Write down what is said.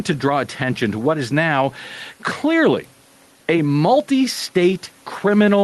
to draw attention to what is now clearly a multi state criminal